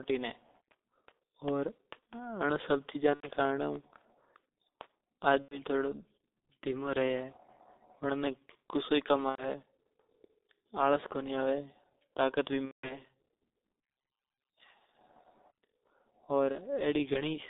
है। आणाने खनावा हूं माणक ने गुस्सो कम आवे।